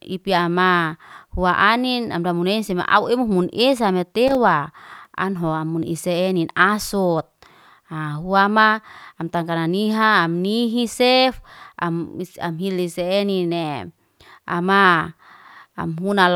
ipia ama. Wa anin amra munese au emuhun esa metewa. An hoa mun ese enin asut, ha huam ma am tangkaraniha, am nihi sef, am bis am hili seninem. Am maa am huna